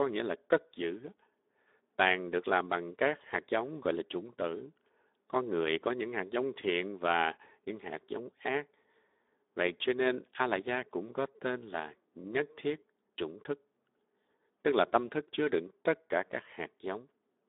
có nghĩa là cất giữ. Tàn được làm bằng các hạt giống gọi là chủng tử. Có người có những hạt giống thiện và những hạt giống ác. Vậy cho nên a la gia cũng có tên là nhất thiết chủng thức. Tức là tâm thức chứa đựng tất cả các hạt giống.